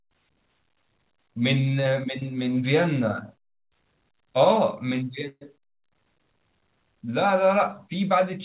من من من فيينا اه من فيينا لا لا لا في بعد